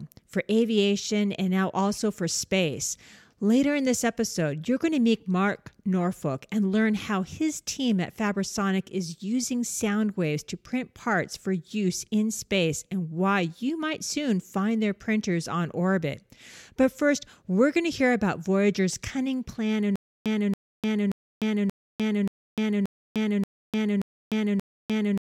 for aviation and now also for space. Later in this episode, you're going to meet Mark Norfolk and learn how his team at Fabrisonic is using sound waves to print parts for use in space and why you might soon find their printers on orbit. But first, we're going to hear about Voyager's cunning plan in John